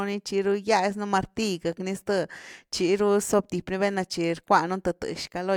ni, tchiru gigyaz un martill gëcky ni zth, tchiru zob tip ni val´na tchi rcuanu ni th thëx val´na caloo